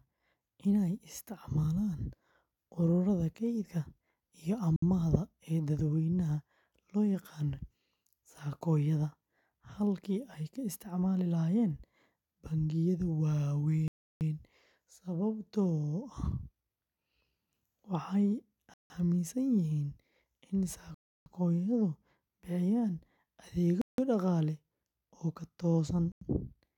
inay isticmaalaan ururada kaydka iyo amaahda ee dadweynaha loo yaqaan SACCO-yada halkii ay ka isticmaali lahaayeen bangiyada waaweyn sababtoo ah waxay aaminsan yihiin in SACCO-yadu bixiyaan adeegyo dhaqaale oo ka toosan,